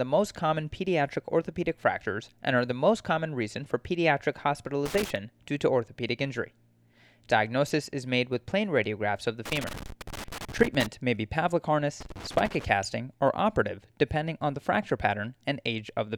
the most common pediatric orthopedic fractures and are the most common reason for pediatric hospitalization due to orthopedic injury. Diagnosis is made with plain radiographs of the femur. Treatment may be Pavlik harness, spica casting, or operative, depending on the fracture pattern and age of the